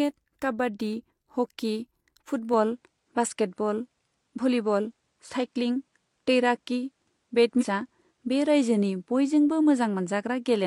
Kabaddi, hockey, football, basketball, volleyball, cycling, तैराकी, badminton टेनिसआ बे रायजोनि बयजोंबो मोजां मोनजाग्रा गेलेनाय।